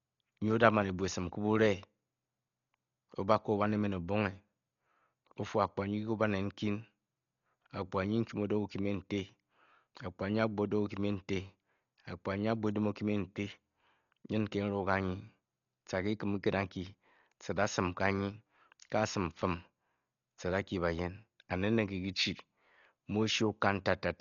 nyi odaman ebwa. Esim ke bure o-bako wan emen obonge o-fa akpuga nyi kyi ku banet nkyin akponge nyi nkim odok o-kye me n-ti akpuga nyi agbo odok o-kye me n-ti, nyin nke n-roo kanyi. ca ke kyikit anky a-dasim a a-sim fim ca, a-dakyo bayen and ere ke kyi-du, mu oshe oo-kan tatatata